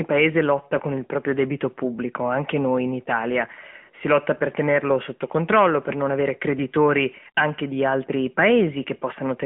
paese lotta con il proprio debito pubblico, anche noi in Italia si lotta per tenerlo sotto controllo, per non avere creditori anche di altri paesi che possano